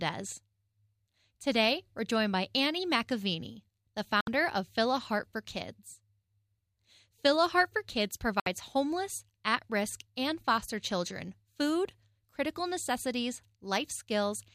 Today, we're joined by Annie McAveeney, the founder of Fill a Heart for Kids. Fill a Heart for Kids provides homeless, at risk, and foster children food, critical necessities, life skills,